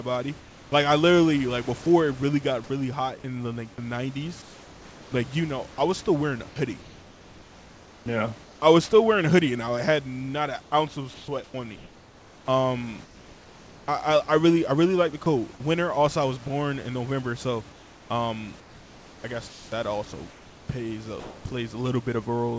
body. Like I literally like before it really got really hot in the like the nineties, like you know, I was still wearing a hoodie. Yeah. I was still wearing a hoodie and I had not an ounce of sweat on me. Um I, I, I really I really like the cold. Winter also I was born in November, so um I guess that also pays a plays a little bit of a role